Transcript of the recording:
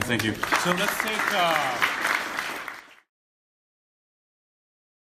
Thank you. So let's take... Uh Let's take one, one or two, one minute,